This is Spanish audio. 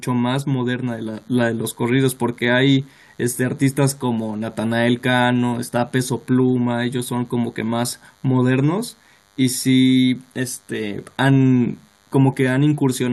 más moderna de la, la de los corridos, porque hay este, artistas como Natanael Cano, está Peso Pluma, ellos son como que más modernos y sí, este, han como que han incursionado